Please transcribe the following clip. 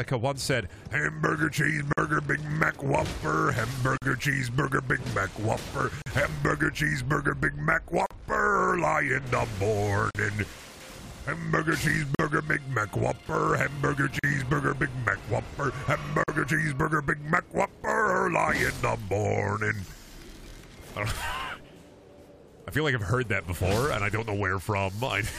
once said, Hamburger, cheeseburger, Big Mac Whopper, hamburger, cheeseburger, Big Mac Whopper, hamburger, cheeseburger, Big Mac Whopper, lie in the morning. Hamburger, cheeseburger, Big Mac Whopper, hamburger, cheeseburger, Big Mac Whopper, hamburger, cheeseburger, Big Mac Whopper, lie in the morning. I, feel like I've heard that before, and I don't know where from. I.